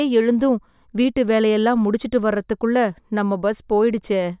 எழுந்தும், வீட்டு வேலையெல்லாம் முடிச்சுட்டு வர்றதுக்குள்ள, நம்ம பஸ் போய்டுச்சே....